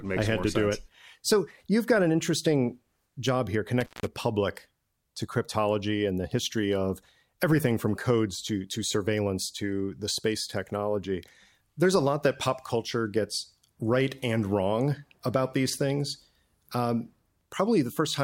makes I had to sense. do it. So you've got an interesting job here connecting public to cryptology and the history of everything from codes to to surveillance to the space technology. There's a lot that pop culture gets right and wrong about these things. Um, probably the first time